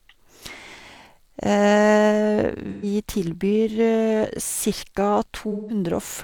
Vi tilbyr cirka to hundre og